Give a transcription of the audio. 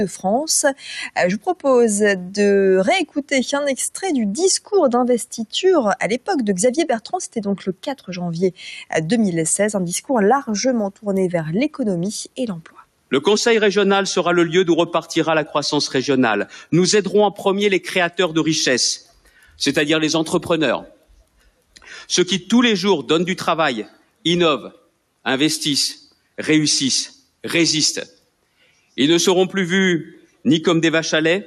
de france euh, Je vous propose de réécouter un extrait du discours d'investiture à l'époque de Xavier Bertrand. C'était donc le 4 janvier 2016, euh, un discours largement tourné vers l'économie et l'emploi. Le Conseil régional sera le lieu d'où repartira la croissance régionale. Nous aiderons en premier les créateurs de richesses, c'est-à-dire les entrepreneurs, ceux qui tous les jours donnent du travail, innovent, investissent réussissent, résistent. Ils ne seront plus vus ni comme des vaches à lait,